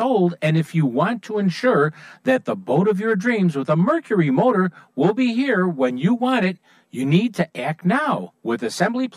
sold, and if you want to ensure that the boat of your dreams with a Mercury motor will be here when you want it, you need to act now with assembly